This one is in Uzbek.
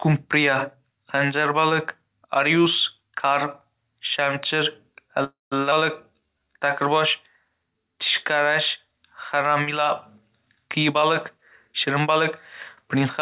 skumbriya, xanjarbaliq, arius, karp, shamchir, alabalık, taqirbosh, tishqarash, haramilib, quyibaliq, shirinbaliq, piranha,